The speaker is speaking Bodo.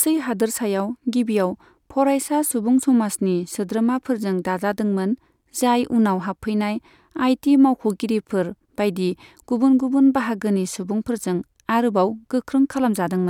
हादोरसायाव गिबियाव फरायसा सुबुंसमाजनि सोद्रोमाफोरजों दाजादोंमोन जाय उनाव हाबफैनाय आइटि मावख'गिरिफोर बायदि गुबुन गुबुन बाहागोनि सुबुंफोरजों आरोबाव गोख्रों खालाम जादोंमोन।